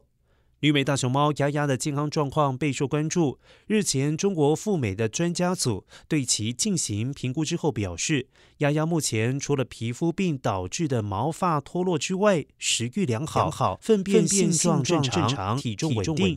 旅美大熊猫丫丫的健康状况备受关注。日前，中国赴美的专家组对其进行评估之后表示，丫丫目前除了皮肤病导致的毛发脱落之外，食欲良好，粪便性状正常，体重稳定，